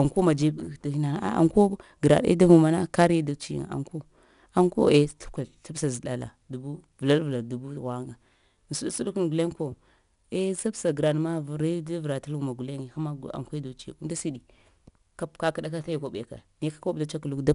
koɓ ma da dzəbna dəhna ah aŋko graɗe da ummana kariye dotsiyiŋ aŋko, aŋko eh təpəs zəɗala dubu velaɗuŋ-velal dubu ghwaŋa, aŋ ses ɗok guleŋ ko eh sabsa graɗma vere da veratal umma guleye kuma aŋkwe dotsi yiŋ unnda siɗ, kap kakaɗaka taya koɓya kaya ne kə koɓ da tsakaluk da